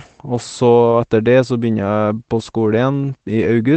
Og så etter det så begynner jeg på skole igjen, i